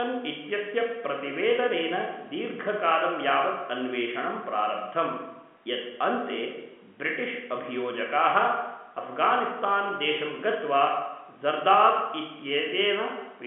इत्यस्य प्रतिवेदनेन दीर्घकालं यावत् अन्वेषणं प्रारब्धं, यत् अन्ते ब्रिटिश्अभियोजकाः अफ्गानिस्तान्देशं गत्वा ज़र्दाद् इत्येतेन